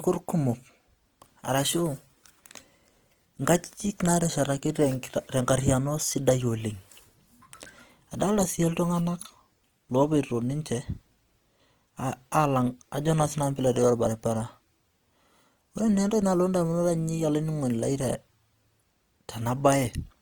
kumok arashu inkajijik naateshetaki tenkariyiano sidai oleng'. Adoolta sii iltunganak loopoito ninche aalang ajo naa sinanu piilo aitereu olbaribara. Wore naa entoki nalotu indamunot aiinei olaininingoni lai tena baye.